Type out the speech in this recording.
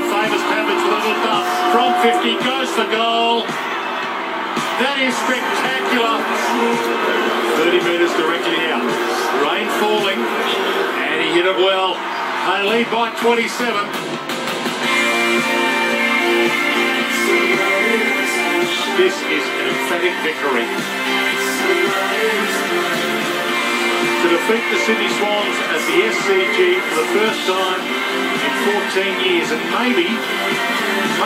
famous Pavlich with a little dart from 50, goes for goal. That is spectacular. Well, They lead by 27. This is an emphatic victory. To defeat the Sydney Swans at the SCG for the first time in 14 years, and maybe,